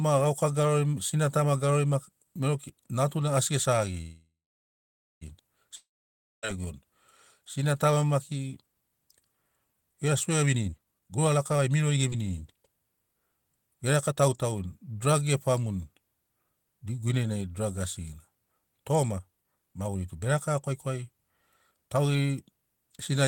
Toma guaka garori sina tama garori maki mero kei natu na asi ge segagini baregoni sina tama maki ge swea vinirini guruga lakavari mirori ge vinirini ge raka tagutaguni drag ge famuni guinenai drag asigina toma maguri tu be rakava kwaikwai taugeri sinari